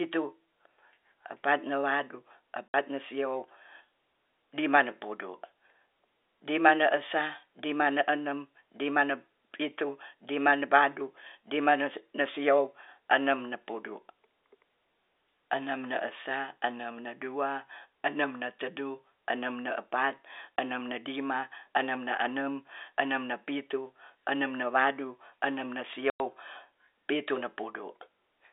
pitu epat ne wadu epat ne siou diman pudu, diman ne esa dima ne enem dimane pitu dimane badu dimane nesio enemne pudu, enem ne esa enem ne dua enem tedu enem ne epat enem ne lima enem ne enem enemne pitu enemne wadu enemne siau pitune pudu